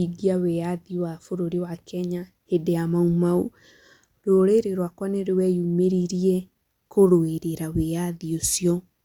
kũhingia wĩyathi wa bũrũri wa Kenya hĩndĩ ya maumau. Rũrĩrĩ rwakwa nĩ rweyumĩririe kũrũĩrĩra wĩyathi ũcio